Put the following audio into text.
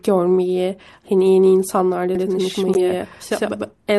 görmeyi, hani yeni insanlarla tanışmayı. İşte en